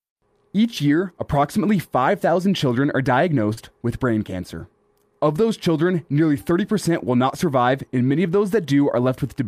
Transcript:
Each year, approximately 5,000 children are diagnosed with brain cancer. Of those children, nearly 30% will not survive, and many of those that do are left with